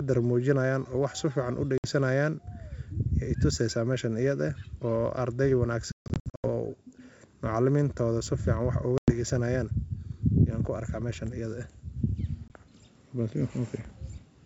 taxadar muujinayan oo wax sifican udagesanayaan aye tuseysa meshani oo ardey wanaagsan oo macalimintodha sifican wax ugadageysanayaan ayaan kuarkaa meshan.